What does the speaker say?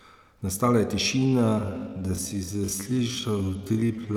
Nastala je tišina, da si zaslišal utrip